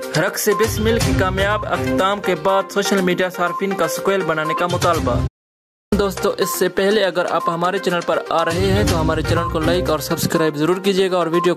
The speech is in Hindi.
रक्स बिस्मिल की कामयाब अख्ताम के बाद सोशल मीडिया सार्फिन का स्क्वेल बनाने का मुतालबा दोस्तों इससे पहले अगर आप हमारे चैनल पर आ रहे हैं तो हमारे चैनल को लाइक और सब्सक्राइब ज़रूर कीजिएगा और वीडियो